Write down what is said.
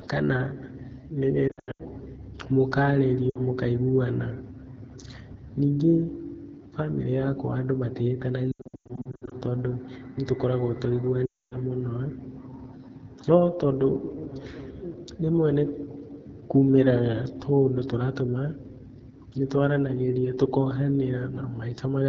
Kana nĩ getha mũkaririo mũkaiguana ningĩ bamĩrĩ yakwa andu matihĩtanagia ũguo mũno tondũ nĩ tũkoragwo tũiguanĩte mũno. No tondũ rĩmwe nĩ kumĩraga tũũndũ tũratũma nĩ twaranagĩria tũkaiguana na maica